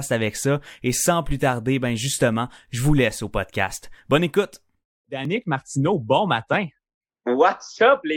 avec ça et sans plus tarder, ben justement, je vous laisse au podcast. Bonne écoute. Danick Martineau, bon matin. What's up, les